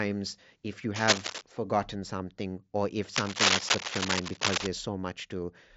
if you have forgotten something or if something has slipped your mind, because there's so much to